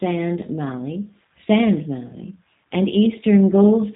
sand mallee, sand mallee, and Eastern Goldfields